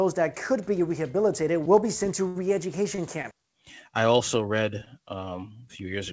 those that could be rehabilitated will be sent to re-education camps. I also read um, a few years